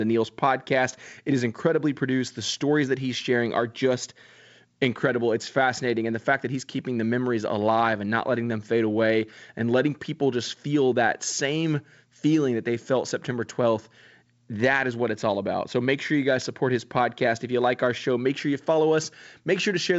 to Neil's podcast. It is incredibly produced. The stories that he's sharing are just incredible. It's fascinating. And the fact that he's keeping the memories alive and not letting them fade away and letting people just feel that same feeling that they felt September 12th that is what it's all about. So make sure you guys support his podcast. If you like our show, make sure you follow us. Make sure to share